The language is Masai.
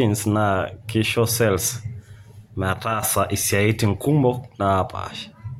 genes naa kisho cells metaasa isaitin kumok naapaasha.